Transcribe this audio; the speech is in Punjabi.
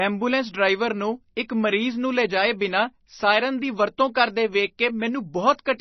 ਐਂਬੂਲੈਂਸ ਡਰਾਈਵਰ ਨੂੰ ਇੱਕ ਮਰੀਜ਼ ਨੂੰ ਲਿਜਾਏ ਬਿਨਾਂ ਸਾਇਰਨ ਦੀ ਵਰਤੋਂ ਕਰਦੇ ਵੇਖ ਕੇ ਮੈਨੂੰ ਬਹੁਤ